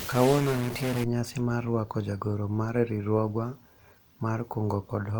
kawuono nitiere nyasi mar rwako jagoro mar riwruogwa mar kungo kod